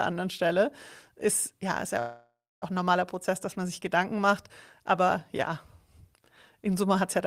anderen Stelle. Ist ja, ist ja auch ein normaler Prozess, dass man sich Gedanken macht, aber ja, in Summe hat es ja dann